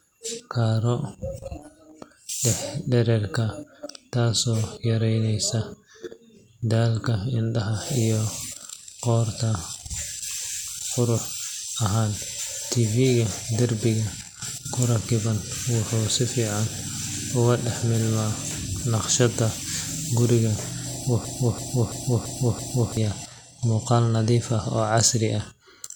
kaaro dararka taso yareyneysa daalka indaha iyo qoorta . Quruhahaan Tvga darbiga kurakiban wuxu sifican ugadaxmuqda naqshada guriga wuxuna muqaal nadiif ax oo casriya